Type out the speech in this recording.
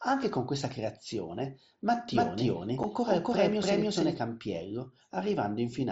Anche con quest'ultima creazione Mattioni concorre al Premio Selezione Campiello arrivando in